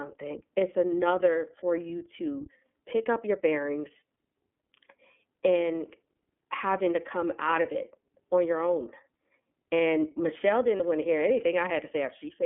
something, it's another for you to pick up your bearings and having to come out of it on your own. And Michelle didn't want to hear anything I had to say after she